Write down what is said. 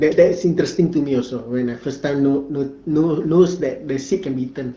that that is interesting to me also when I first time know know know knows that the seed can be eaten